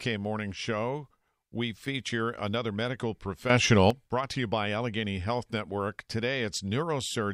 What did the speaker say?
K Morning Show, we feature another medical professional brought to you by Allegheny Health Network. Today, it's neurosurgeon